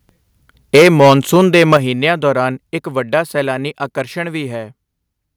ਇਹ ਮੌਨਸੂਨ ਦੇ ਮਹੀਨਿਆਂ ਦੌਰਾਨ ਇੱਕ ਵੱਡਾ ਸੈਲਾਨੀ ਆਕਰਸ਼ਣ ਵੀ ਹੈ।